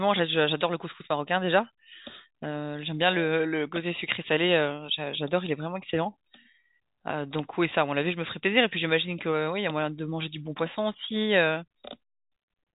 j'a- j'a- j'adore le couscous marocain déjà. Euh, j'aime bien le, le gosée sucré-salé, euh, j'a- j'adore, il est vraiment excellent. Euh, donc oui, ça, à mon avis, je me ferai plaisir. Et puis j'imagine que euh, oui, il y a moyen de manger du bon poisson aussi. euh.